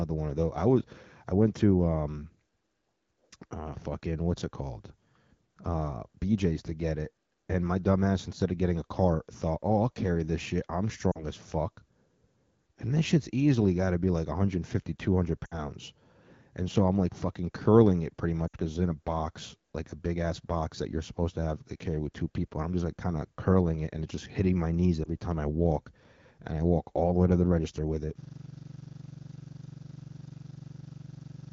one of those. I was I went to um uh fucking what's it called uh BJ's to get it and my dumbass, instead of getting a car, thought, oh, I'll carry this shit. I'm strong as fuck. And this shit's easily got to be like 150, 200 pounds. And so I'm like fucking curling it pretty much because it's in a box, like a big ass box that you're supposed to have to carry with two people. And I'm just like kind of curling it and it's just hitting my knees every time I walk. And I walk all the way to the register with it,